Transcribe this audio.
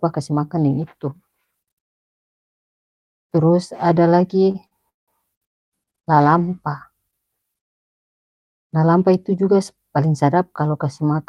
kase makang deng itu trus ada lagi lalampa lalampa itu juga paleng sadap kalo kase makang